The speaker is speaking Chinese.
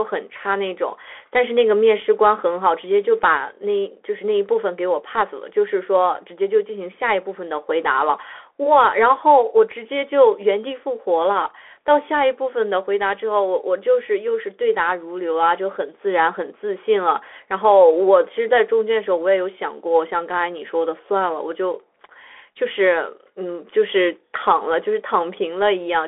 很差那种，但是那个面试官很好，直接就把那就是那一部分给我 pass 了，就是说直接就进行下一部分的回答了，哇，然后我直接就原地复活了。到下一部分的回答之后，我我就是又是对答如流啊，就很自然、很自信了。然后我其实，在中间的时候，我也有想过，像刚才你说的，算了，我就就是嗯，就是躺了，就是躺平了一样，